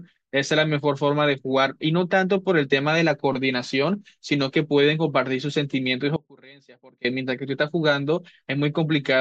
esa es la mejor forma de jugar y no tanto por el tema de la coordinación, sino que pueden compartir sus sentimientos y sus mientras que tú estás jugando, es muy complicado